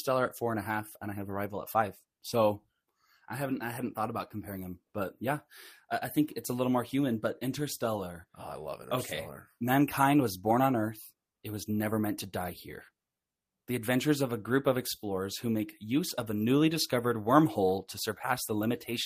Interstellar at four and a half, and I have Arrival at five. So I haven't I hadn't thought about comparing them, but yeah, I, I, think it's a little more human. But Interstellar, oh, I love Interstellar. Okay, mankind was born on Earth; it was never meant to die here. The adventures of a group of explorers who make use of a newly discovered wormhole to surpass the limitations